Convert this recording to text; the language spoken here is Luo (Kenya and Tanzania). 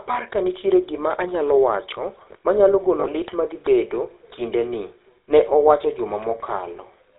apar ka nitiere gima anyalo wacho manyalo golo lit madhii bed kinde ni,"ne owacho juma okalo.